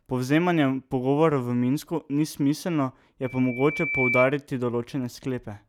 Povzemanje pogovorov v Minsku ni smiselno, je pa mogoče poudariti določene sklepe.